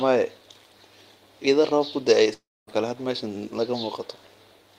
idha roob ku dae